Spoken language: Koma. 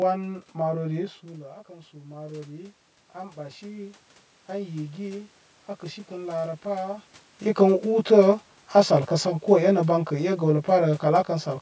maroriyi sulə a kən su maroriyi an ɓasi a yigi a kəsikən kirə pa ikən utə a sarkə sam ko enə bankə e gəwlə pa rəkal a kən sarkə